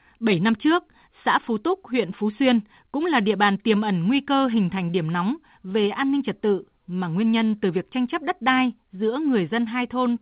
7 năm trước, xã Phú Túc, huyện Phú Xuyên cũng là địa bàn tiềm ẩn nguy cơ hình thành điểm nóng về an ninh trật tự mà nguyên nhân từ việc tranh chấp đất đai giữa người dân hai thôn